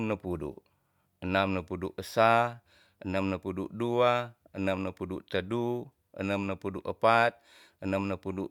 ne pudu. enam ne pudu esa, enam ne pudu dua, enam ne pudu tedu, enem ne pudu epat, enem ne pudu